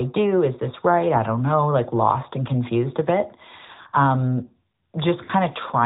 do? Is this right? I don't know, like lost and confused a bit. Um, just kind of trying